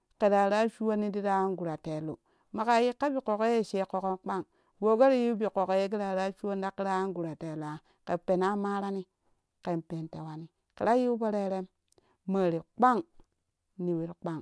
ke rara shuwoni tira angura telu makha yikka bi ƙoƙoye she ƙoƙon kpan wo keri yiu bi ƙoƙoye ke rara shuwoni ti ra kira angure teluah? Ƙe pena marani ken pen tewani kera yiu porerem mori kpan niwit kpan